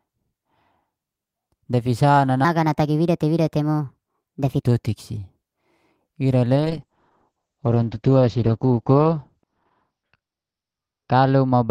dafisa nanagan ata wida te wida te mo dafitotik si ira le orang taua si dakuk o kalau mau